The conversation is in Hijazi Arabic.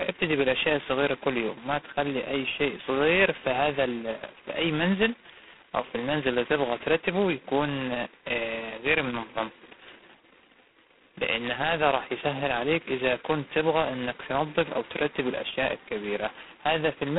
شيء يكون